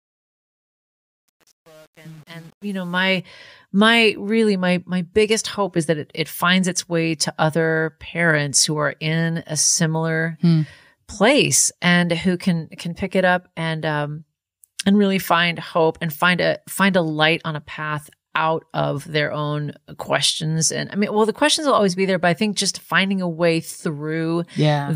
thematic way to release this book. And, mm-hmm. and, you know, my, my really my my biggest hope is that it, it finds its way to other parents who are in a similar mm. place and who can can pick it up and um and really find hope and find a find a light on a path out of their own questions and i mean well the questions will always be there but i think just finding a way through yeah.